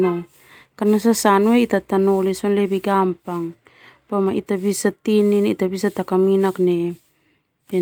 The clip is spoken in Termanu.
karna lebih gampang ita bisa taka minak ini